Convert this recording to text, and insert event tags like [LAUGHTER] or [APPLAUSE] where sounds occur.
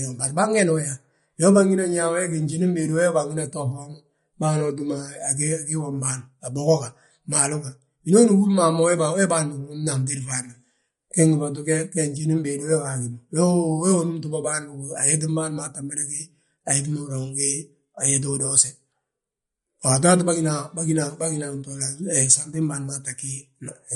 wii womma. Bari bân geena wi yaa, wi ma bânginan yaa mo wee gí, njinim béedi wo bângina to hoo mo, bâgana wi túm a gii womim bâan ma, a bogo ga, maalu ga? Hinooni húri be we bâan bég nwomna a tédi fo andommu. Ge gdúbatu ge njinin béede wee we ga a wi ma, [HESITATION] nnúmti bo bâan ma ayetim bâan maa tta mada gí ayet ma húri yaa win gí ayetu udoose. Waato waati bâgína a [HESITATION] a bto, santem bâan maa tta ggí